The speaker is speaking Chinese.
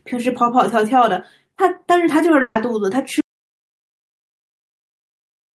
平时跑跑跳跳的，它但是它就是拉肚子，它吃